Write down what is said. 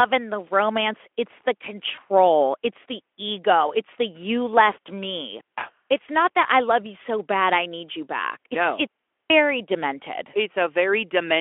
and the romance, it's the control, it's the ego, it's the you left me. Yeah. It's not that I love you so bad I need you back. It's no. it's very demented. It's a very demented